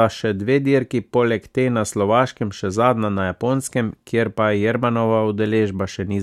še dve dirki, poleg te na Slovaškem še zadnja na Japonskem, kjer pa Jermanova udeležba še ni